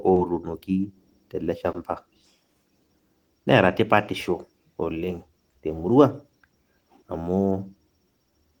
ootuunoki teleshamba, neeta tipatisho oleng' temurua, amuu